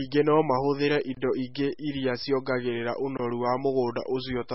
Ningĩ no mahũthĩre indo ingĩ iria ciongagĩrĩra ũnoru mũgũnda ũcio, ta